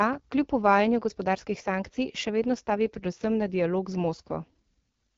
Ta, kljub uvajanju gospodarskih sankcij, še vedno stavi predvsem na dialog z Moskvo.